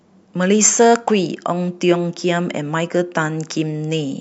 Melissa Kwee Ong Tiong Khiam and Michael Tan Kim Nei